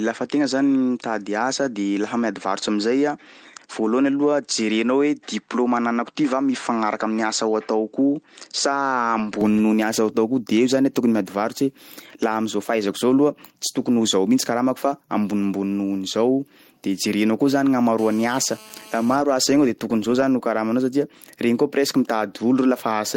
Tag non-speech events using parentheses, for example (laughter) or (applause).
lafa an-tegna zany mitady asa de laha miady varotry am'zay iha, voalohany aloha jerenao hoe diplaoma ananako ty va mifagnaraka (noise) amin'ny asa ho ataoko io sa ambony noho ny asa ho ataoko io de eo zany aho tokony miady varotry laha am'zao fahaizako zao aloha tsy tokony ho zao mihitsy karamako ambonimbony noho zao de jerenao koa zany gn'amaroany asa, laha maro asa igny de tokony zao zany no karamanao satria regny koa presque mitady olo reo lafa asa